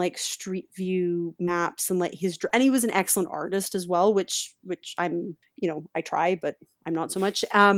like street view maps and like his and he was an excellent artist as well which which i'm you know i try but i'm not so much um